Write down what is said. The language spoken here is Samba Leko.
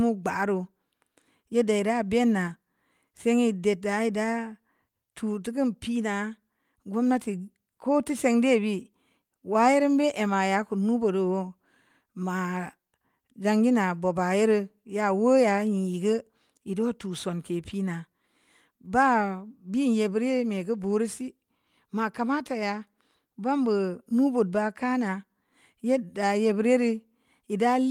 ba reu yeddə ira bēn na sen ii tō to kun pii na gomnati kōo tōo seng dē b'e war re' mbe a maya kunu bōo reu ma'a jangi na buba ə reu ma ō ya ē gə ii do laō sonke' pii na ba bia yē birii mē kōo bur' sii ma ka mata ya ban bōo mu bōot ba kana yēda ye buri rue ē da